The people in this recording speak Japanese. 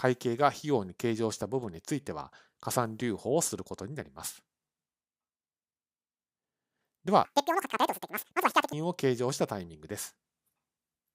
会計が費用に計上した部分については加算留保をすることになります。では、別表の書き方へと移っていきます。まずは引当金を計上したタイミングです。